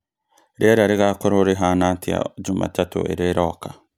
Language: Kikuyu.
rĩera rĩgakorũo rĩhaana atĩa Jumatatu ĩrĩa ĩroka